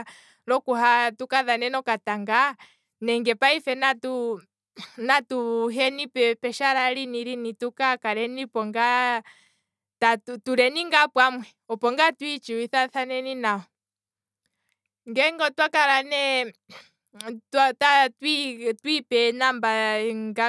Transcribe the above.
dhana okatanga, nenge payife natu natu heni peshala lyontumba tuka kaleni po ngaa tuleni ngaa pamwe, opo ngaa tu itshuweni nawa, ngele otwa kala ne twiipa ee number